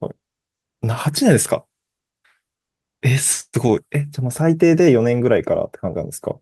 はい。な、8年ですかえ、すごい。え、じゃあもう最低で4年ぐらいからって感じなんですか